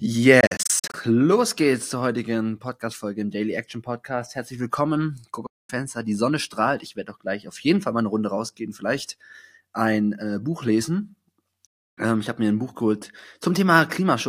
Yes, los geht's zur heutigen Podcast-Folge im Daily Action Podcast. Herzlich willkommen. Guck Fenster, die Sonne strahlt. Ich werde auch gleich auf jeden Fall mal eine Runde rausgehen, vielleicht ein äh, Buch lesen. Ähm, ich habe mir ein Buch geholt zum Thema Klimaschutz.